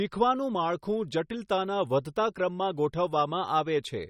શીખવાનું માળખું જટિલતાના વધતા ક્રમમાં ગોઠવવામાં આવે છે.